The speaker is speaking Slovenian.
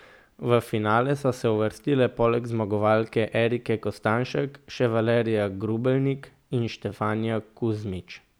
V finale so se uvrstile poleg zmagovalke Erike Kostanjšek še Valerija Grubelnik in Štefanija Kuzmič.